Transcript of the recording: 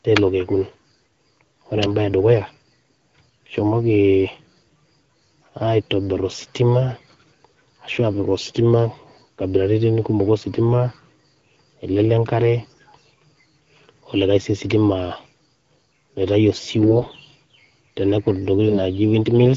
teilo kokun, ore embaye e dukuya, eshomoki aitobir ositima ashu aapik ositima nkabilaritin kumok ositima, ale le enkare olikai sii sitima aoitayu esiwuo tenekut ntokitin naaji wind wheels